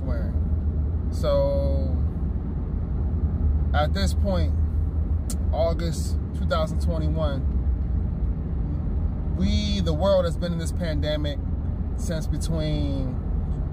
wearing. So, at this point, August 2021, we, the world, has been in this pandemic since between,